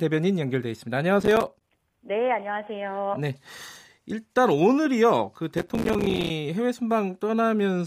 대변인 연결돼 있습니다. 안녕하세요. 네, 안녕하세요. 네. 일단 오늘이요. 그 대통령이 해외 순방 떠나면서